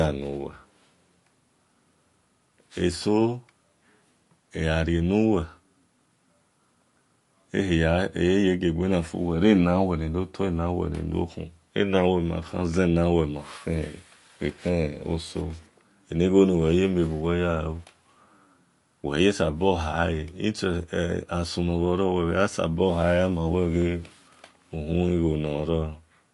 nuwe eso egha rie nuwe, agiagbe na fuwe re, enawe le-lotor nawe lelo khun na we ma-azen bhe ekhe oso, eni ighoni uwi saboya luemhe uwe ye sabo hale, asun no ro uwiya sabor hale amagha bien uhumhi igho nor.